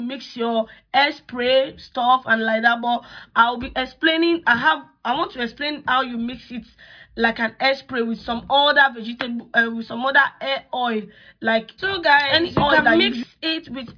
mix your air spray stuff and like that but i'll be explaining i have i want to explain how you mix it like an air spray with some other vegetable uh, with some other air oil like so guys and you can mix you... it with